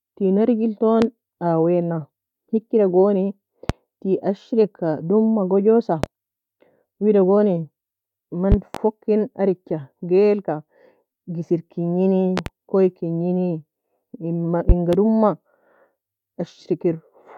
tean arig elton awina hikre goni tea ashiri weka doma gojusa wida goni mn foky en arige gelka gisr kinge koye kigne en مفرمة log ashrie kir